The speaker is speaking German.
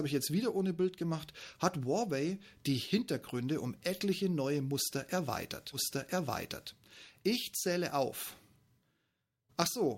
ich jetzt wieder ohne Bild gemacht, hat Warway die Hintergründe um etliche neue Muster erweitert. Ich zähle auf. Ach so,